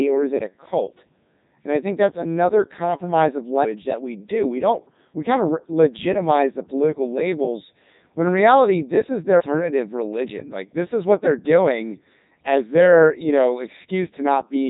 or is it a cult? And I think that's another compromise of language that we do. We don't we kind of re- legitimize the political labels when in reality this is their alternative religion like this is what they're doing as their you know excuse to not